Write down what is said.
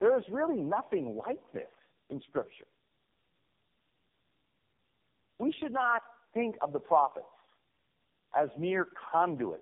There is really nothing like this in Scripture. We should not think of the prophets as mere conduits